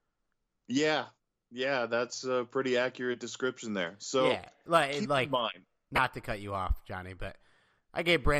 Yeah, yeah, that's a pretty accurate description there. So yeah, like like mine. not to cut you off, Johnny, but I gave Brandin